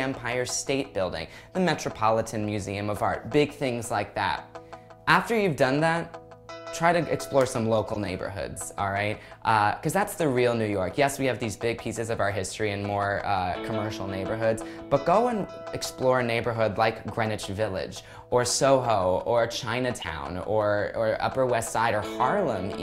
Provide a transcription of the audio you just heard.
Empire State Building, the Metropolitan Museum of Art, big things like that. After you've done that, try to explore some local neighborhoods, all right? Because uh, that's the real New York. Yes, we have these big pieces of our history in more uh, commercial neighborhoods, but go and explore a neighborhood like Greenwich Village or Soho or Chinatown or, or Upper West Side or Harlem